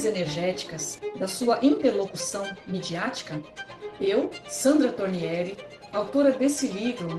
energéticas da sua interlocução midiática? Eu, Sandra Tornieri, autora desse livro,